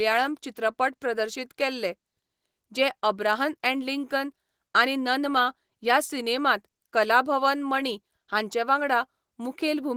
मलयाळम चित्रपट प्रदर्शीत केल्ले, जे अब्राहम अँड लिंकन आनी ननमा ह्या सिनेमांत कलाभवन मणि हांचे वांगडा मुखेल